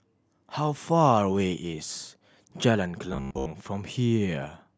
how far away is Jalan Kelempong from here